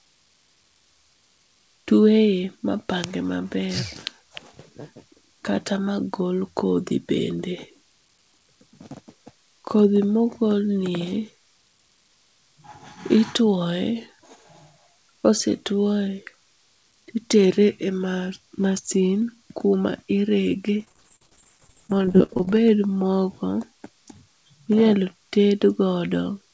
tweye mapang'e maber kata magol kothi bende, kothi mogolnie itwoye kosetwoye titere e masin kuma irege mondo obed mogo minyalo tedgodo